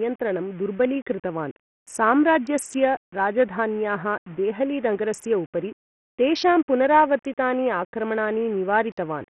नियन्त्रणम् दुर्बलीकृतवान्, साम्राज्यस्य राजधान्याः देहली नगरस्य उपरि तेषां पुनरावर्तितानि आक्रमणानि निवारितवान्,